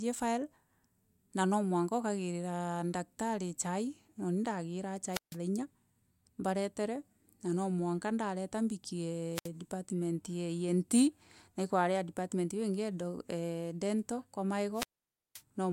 fire na no, mwanka mbarefere no no mwanke ndoreta mbikie department ya, ENT na ikwari a department maigo